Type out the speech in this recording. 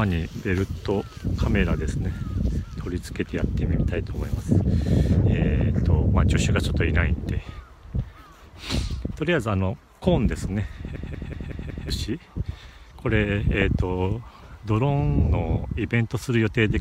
にベルトカメラですね、取り付けてやってみたいと思います。えっ、ー、と、まあ、助手がちょっといないんで、とりあえずあの、コーンですね、印。これ、えっ、と、ドローンのイベントする予定で